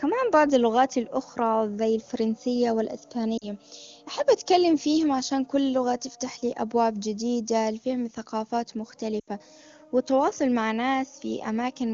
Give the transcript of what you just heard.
وكمان بعض اللغات الاخرى زي الفرنسية والاسبانية. احب اتكلم فيهم عشان كل لغة تفتح لي ابواب جديدة لفهم ثقفات مختلفة والتواصل مع ناس في اماكن